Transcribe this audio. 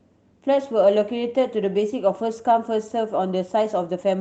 flats were allocated to the basis of first come first serve on the size of the